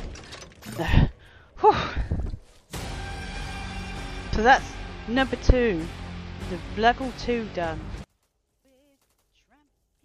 So that's number two. The level two done. We're tramping